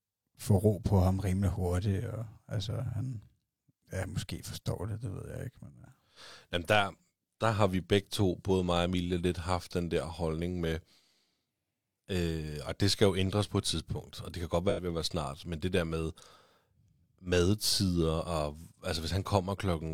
få ro på ham rimelig hurtigt, og altså han, ja, måske forstår det, det ved jeg ikke. Men, ja. Jamen der, der har vi begge to, både mig og Emilie, lidt haft den der holdning med, øh, og det skal jo ændres på et tidspunkt, og det kan godt være, vil være snart, men det der med madtider, og altså hvis han kommer klokken